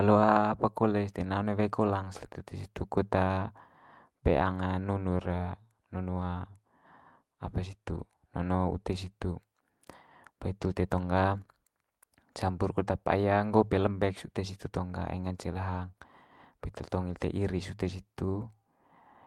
olo apa kole's lite na one wae kolang lite ute situ kut peang nunu'r nunu apa situ nunu ute situ. Poli hitu lite tong ga campur kut apa ai nggo pe lembek's ute situ tong ga ngance le hang. Poli itu tong ite iris ute situ,